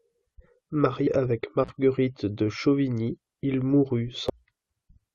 Marié avec Marguerite de Chauvigny, il mourut sans